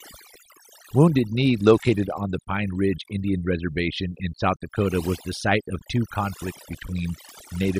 Wounded Knee, located on the Pine Ridge Indian Reservation in South Dakota, was the site of two conflicts between Native